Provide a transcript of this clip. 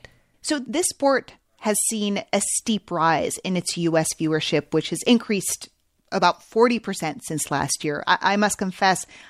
So this sport has seen a steep rise in its US viewership, which has increased about 40% since last year. I-, I, must confess,